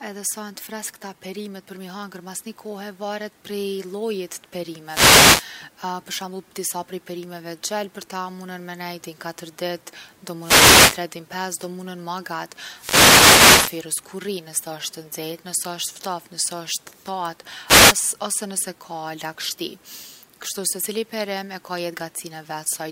edhe sa jon t’freskta perimet mi hanger mas ni kohe varet prej llojit t’perimeve. për shembull disa prej perimeve t’gjelberta munen me nejt dej n’4 ditë, do munen prej 3 dej n’5, do munen ma gat’. Varet prej atmosferës ku rrijn’, nëse osht nxeht, nëse osht ftoft, nëse osht thatë. As- ose nëse ka lagshti. Kshtu secili perim e ka jetgatsinë e vet sa i